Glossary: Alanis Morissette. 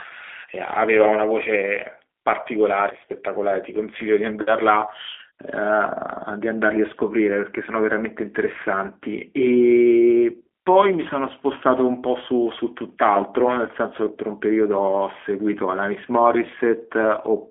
eh, aveva una voce particolare, spettacolare. Ti consiglio di andarla eh, di andarli a scoprire perché sono veramente interessanti. E poi mi sono spostato un po' su, su tutt'altro, nel senso che per un periodo ho seguito Alanis Morissette eh,